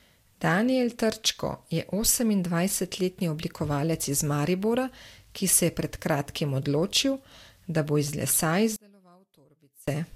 Danijel Trčko je osemindvajsetletni oblikovalec iz Maribora, ki se je pred kratkim odločil, da bo iz lesa izdeloval torbice.